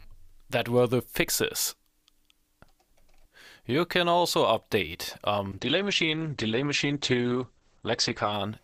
That were the fixes. You can also update um, delay machine, delay machine 2, lexicon,